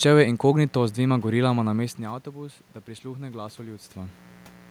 Odšel je inkognito z dvema gorilama na mestni avtobus, da prisluhne glasu ljudstva.